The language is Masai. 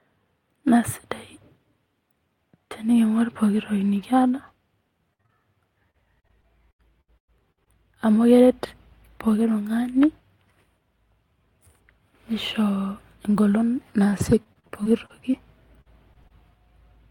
naa kisidai teniking'or pooki toki nikiata amu keret pooki tung'ani nishoo egolon naasie pooki toki